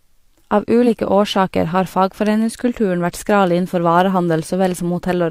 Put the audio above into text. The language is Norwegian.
Av ulike årsaker har fagforeningskulturen vært skral innenfor varehandel så vel som hotell-